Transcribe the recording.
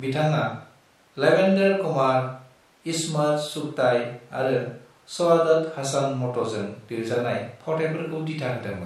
बिथाङा लवेंदर कुमार, इस्मत चुगताई आरो सआदत हसन मंट'जों लिरजानाय फावथायफोरखौ दिथा होदोंमोन।